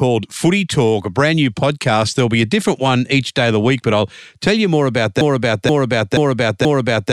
called Footy Talk, a brand new podcast. There'll be a different one each day of the week, but I'll tell you more about that